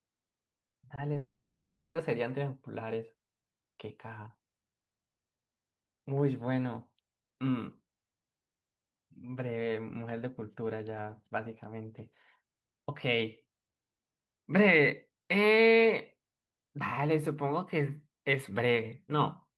Dale, serían triangulares. Qué caja. Uy, bueno. Mm, breve, mujer de cultura ya, básicamente. Ok, breve. Eh, dale, supongo que es, es breve. No.